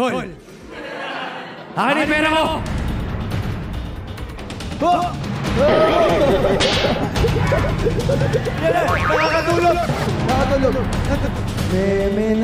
Tol! Akin yung pera ko! Oh! Yan na! Nakakatulog! Nakatulog. Meme